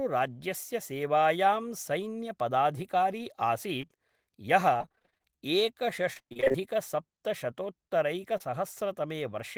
मैसूरुराज्यस्य सेवायां सैन्यपदाधिकारी आसीत्, यः एकषष्ट्यधिकसप्तशतोत्तरैकसहस्रतमे वर्षे